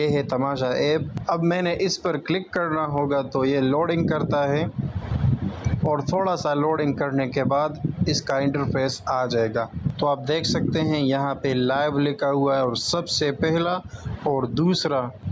ہے تماشا ایپ اب میں نے اس پر کلک کرنا ہوگا تو یہ لوڈنگ کرتا ہے اور تھوڑا سا لوڈنگ کرنے کے بعد اس کا انٹرفیس آ جائے گا تو آپ دیکھ سکتے ہیں یہاں پہ لائیو لکھا ہوا ہے اور سب سے پہلا اور دوسرا